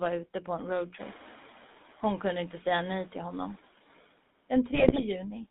var ute på en roadtrip. Hon kunde inte säga nej till honom. Den 3 juni